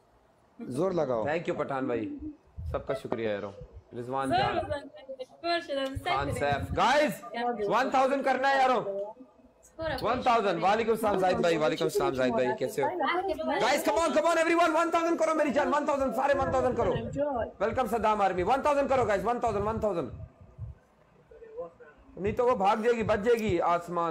जोर लगाओ thank you Pathan भाई सबका शुक्रिया यारो रिजवान जान खान सैफ गाइस 1000 करना है यारो 1000 वालेकुम सलाम जाहिद भाई वालेकुम सलाम जाहिद भाई कैसे हो guys come on come on everyone 1000 करो मेरी जान 1000 सारे 1000 करो वेलकम सदाम आर्मी 1000 करो गाइस 1000 1000 नहीं तो वो भाग जाएगी बच जाएगी आसमान